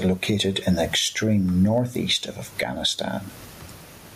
located in the extreme north-east of Afghanistan.